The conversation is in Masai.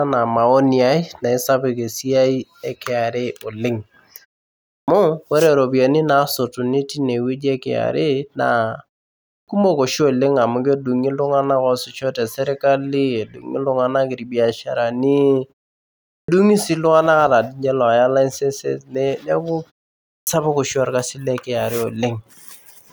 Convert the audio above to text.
enaa maoni aai naa esaapuk esiai e KRA oleng amu ore iropiyiani naasotuni te KRA naaa inooltung'anak oosisho tesirkali edungisii iltung'anak ata iloooya license keisapuk oshi orrkasi le KRA oleng